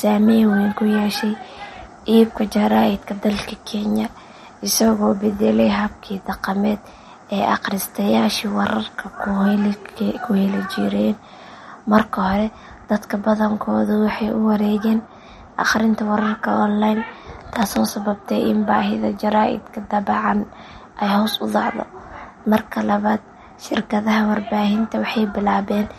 saameyn weyn ku yeeshay iibka jaraa’idka dalka kenya isagoo beddelay habkii dhaqameed ee akhristayaashu wararka ku heli jireen. Marka hore dadka badankoodu waxay u wareegeen akhrinta wararka online taasoo sababtay in baahida jaraa’idka daabacan ay hoos u dhacdo. Marka labaad shirkadaha warbaahinta waxay bilaabeen